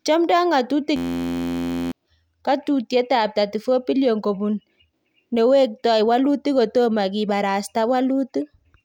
Chomdo ngatutik katutiet ab 34B kopun newektoi walutik kotomo kibarasta walutik